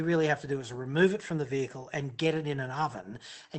really have to do is remove it from the vehicle and get it in an oven